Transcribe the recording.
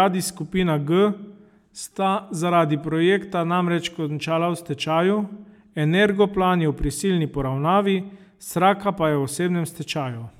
Gradis skupina G sta zaradi projekta namreč končala v stečaju, Energoplan je v prisilni poravnavi, Sraka pa je v osebnem stečaju.